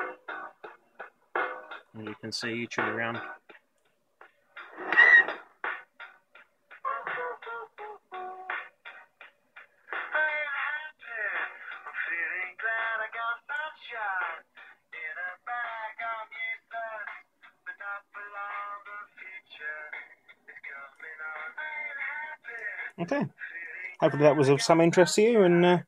Okay. Hopefully that was of some interest to you, and uh,